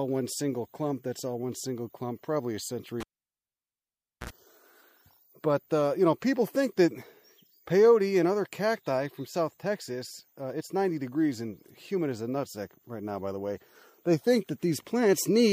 one single clump. That's all one single clump, probably a century But, uh, you know, people think that peyote and other cacti from South Texas. Uh, it's 90 degrees and humid as a nutsack right now, by the way. They think that these plants need